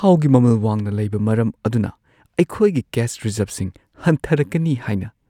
ꯊꯥꯎꯒꯤ ꯃꯃꯜ ꯋꯥꯡꯅ ꯂꯩꯕ ꯃꯔꯝ ꯑꯗꯨꯅ ꯑꯩꯈꯣꯏꯒꯤ ꯀꯦꯁ ꯔꯤꯖꯔꯕꯁꯤꯡ ꯍꯟꯊꯔꯛꯀꯅꯤ ꯍꯥꯏꯅ